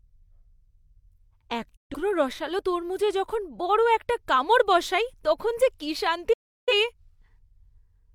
এক টুকরো রসালো তরমুজে যখন বড় একটা কামড় বসাই তখন কী যে শান্তি